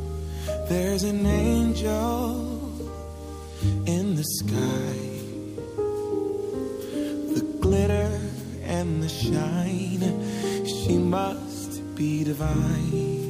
there's an angel in the sky. The glitter and the shine, she must be divine.